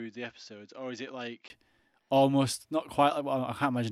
the episodes, or is it like almost not quite like well, I can't imagine it's